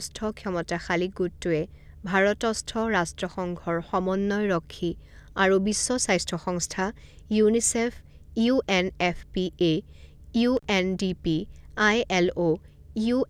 ষষ্ঠ ক্ষমতাশালী গোটটোৱে ভাৰতস্থ ৰাষ্ট্ৰসংঘৰ সমন্বয়ৰক্ষী, আৰু বিশ্ব স্বাস্থ্য সংস্থা, UNICEF, UNFPA, UNDP, ILO, U